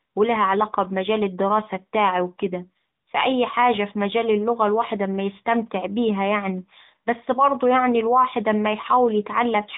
وليها علاقة بمجال الدراسة بتاعي وكدا. فأي حاجة في مجال اللغة الواحد أما يستمتع بيها يعني بس برده الواحد يعني أما يحاول يتعلم